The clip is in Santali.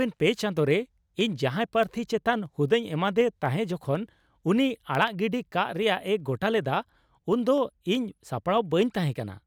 ᱯᱮ ᱪᱟᱸᱫᱳ ᱨᱮ ᱤᱧ ᱡᱟᱦᱟᱸᱭ ᱯᱟᱨᱛᱷᱤ ᱪᱮᱛᱟᱱ ᱦᱩᱫᱟᱹᱧ ᱮᱢᱟᱫᱮ ᱛᱟᱦᱮᱸ ᱡᱚᱠᱷᱚᱱ ᱩᱱᱤ ᱟᱲᱟᱜ ᱜᱤᱰᱤ ᱠᱟᱜ ᱨᱮᱭᱟᱜ ᱮ ᱜᱚᱴᱟ ᱞᱮᱫᱟ, ᱩᱱᱫᱚ ᱤᱧ ᱥᱟᱯᱲᱟᱣ ᱵᱟᱹᱧ ᱛᱟᱦᱮᱸ ᱠᱟᱱᱟ ᱾